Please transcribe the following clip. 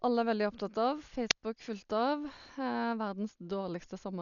Alle er veldig opptatt av, Facebook fullt av, verdens dårligste